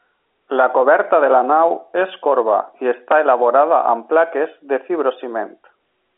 La coberta de la nau és corba i està elaborada amb plaques de fibrociment.